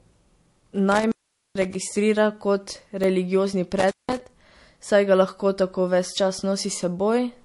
registrira kot religiozni saj ga lahko tako ves čas nosi s seboj,